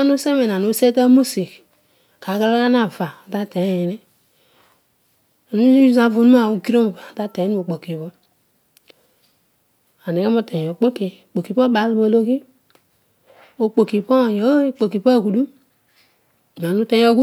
okpokiobho na aneghe motena okpokipo ony ooy okpokipaghel duno nenoolo ana uteny